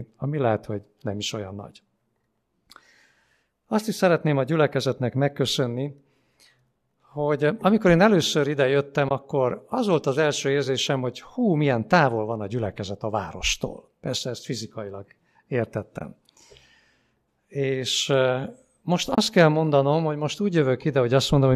ami lehet, hogy nem is olyan nagy. Azt is szeretném a gyülekezetnek megköszönni, hogy amikor én először ide jöttem, akkor az volt az első érzésem, hogy hú, milyen távol van a gyülekezet a várostól. Persze ezt fizikailag értettem. És most azt kell mondanom, hogy most úgy jövök ide, hogy azt mondom, hogy